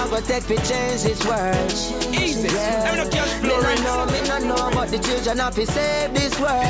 go take to change this world. Easy, yeah. me no know, me no know, but the children have to save this world,